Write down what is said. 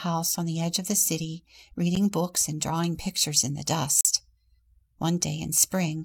house on the edge of the city, reading books and drawing pictures in the dust. One day in spring,